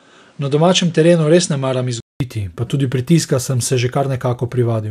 Na domačem terenu res ne maram izgubiti, pa tudi pritiska sem se že kar nekako privadil.